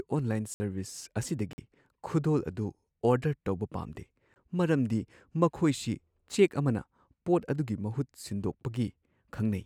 Online service ꯑꯁꯤꯗꯒꯤ ꯈꯨꯗꯣꯜ ꯑꯗꯨ ꯑꯣꯔꯗꯔ ꯇꯧꯕ ꯄꯥꯝꯗꯦ ꯃꯔꯝꯗꯤ ꯃꯈꯣꯏꯁꯤ ꯆꯦꯛ ꯑꯃꯅ ꯄꯣꯠ ꯑꯗꯨꯒꯤ ꯃꯍꯨꯠ ꯁꯤꯟꯗꯣꯛꯄꯒꯤ ꯈꯪꯅꯩ꯫